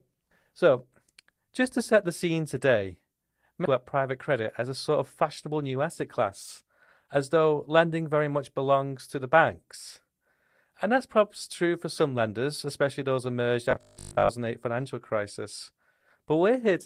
So, just to set the scene today, many about private credit as a sort of fashionable new asset class, as though lending very much belongs to the banks. And that's perhaps true for some lenders, especially those emerged after the 2008 financial crisis. But we're here